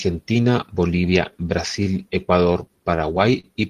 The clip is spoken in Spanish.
Argentina, Bolivia, Brasil, Ecuador, Paraguay, y